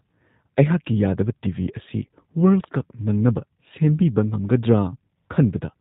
ꯑꯩꯍꯥꯛꯀꯤ ꯌꯥꯗꯕ ꯇꯤ.ꯚꯤ. ꯑꯁꯤ ꯋꯔꯜꯗ ꯀꯞ ꯅꯪꯅꯕ ꯁꯦꯝꯕꯤꯕ ꯉꯝꯒꯗ꯭ꯔꯥ ꯈꯟꯕꯗ